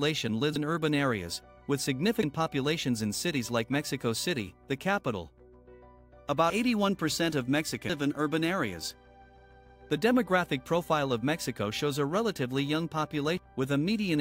population lives in urban areas, with significant populations in cities like Mexico City, the capital. About 81% of Mexicans live in urban areas. The demographic profile of Mexico shows a relatively young population, with a median